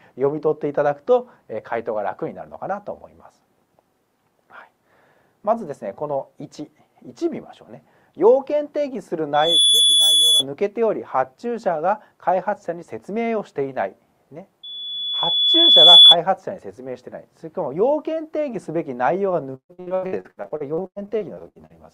読み取っていただくと、え回答が楽になるのかなと思います。はい、まずですねこの11見ましょうね。要件定義するすべき内容が抜けており発注者が開発者に説明をしていない発注者が開発者に説明してないそれとも要件定義すべき内容が抜けているわけですからこれ要件定義の時になります